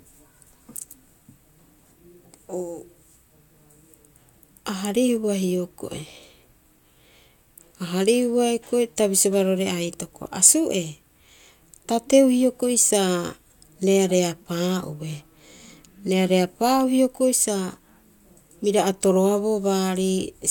Uu, a harihua hioko'i, a harihua hioko'i, ta bisiobaa roo'ore aitoko, Asu'ee, tateu hioko'i, sa reareapaa'ue. Reareapaau hioko'i sa bira atoroaboo baarii